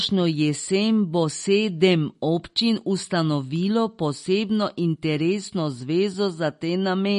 jesen bo sedem občin ustanovilo posebno interesno zvezo za te namene.